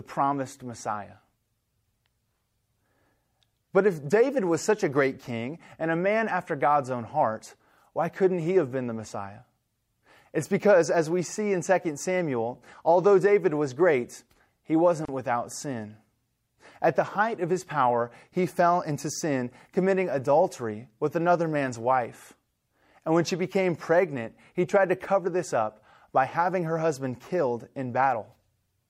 promised Messiah. But if David was such a great king and a man after God's own heart, why couldn't he have been the Messiah? It's because, as we see in 2 Samuel, although David was great, he wasn't without sin. At the height of his power, he fell into sin, committing adultery with another man's wife. And when she became pregnant, he tried to cover this up by having her husband killed in battle.